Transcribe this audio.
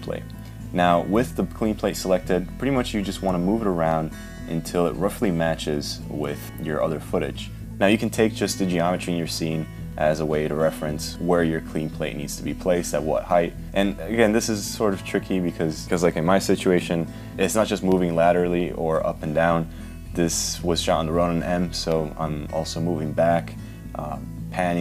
plate. Now with the clean plate selected, pretty much you just want to move it around until it roughly matches with your other footage. Now you can take just the geometry in your scene as a way to reference where your clean plate needs to be placed, at what height. And again, this is sort of tricky because, because like in my situation, it's not just moving laterally or up and down. This was shot on the Ronin M, so I'm also moving back, uh, panning